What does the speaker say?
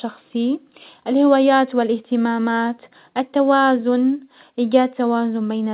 الشخصي الهوايات والاهتمامات. التوازن ايجاد توازن بين